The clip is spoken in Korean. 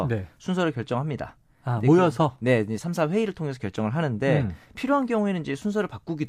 네. 순서를 결정합니다. 아, 네, 그 모여서 네, 삼사 회의를 통해서 결정을 하는데 음. 필요한 경우에는 이제 순서를 바꾸기도